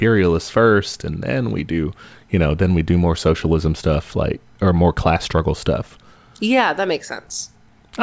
imperialists first, and then we do, you know, then we do more socialism stuff, like, or more class struggle stuff. Yeah, that makes sense. I